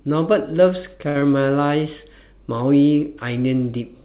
Norbert loves Caramelized Maui Onion Dip